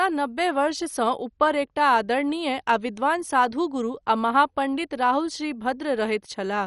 नब्बे वर्षसँ ऊपर एकटा आदरणीय आ विद्वान साधु गुरु आ महापण्डित राहुलश्रीभद्र रहैत छलाह।